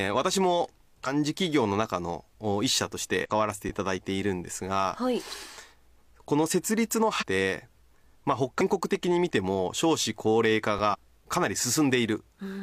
私も漢字企業の中の一社として関わらせていただいているんですが、はい、この設立の背て、まあ、北海国的に見ても少子高齢化がかなり進んでいる